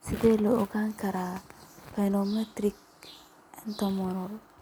Sidee lagu ogaan karaa pneumothorax catamenial?